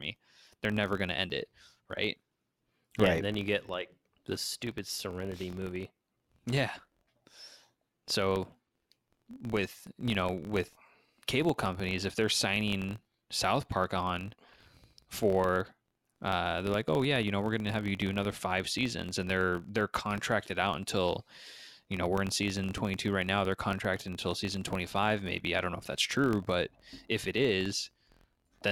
me they're never going to end it right yeah, right and then you get like this stupid serenity movie yeah so with you know with cable companies if they're signing south park on for uh, they're like, oh yeah, you know, we're going to have you do another five seasons, and they're they're contracted out until, you know, we're in season 22 right now. They're contracted until season 25, maybe. I don't know if that's true, but if it is,